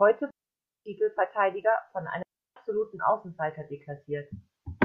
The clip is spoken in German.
Heute Titelverteidiger von einem absoluten Außenseiter deklassiert.